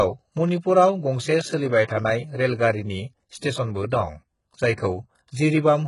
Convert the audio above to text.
मणिपुरआव गंसे सोलिबाय थानाय रेलगारिनि स्टेशनबो दं जायखौ जिरीबाम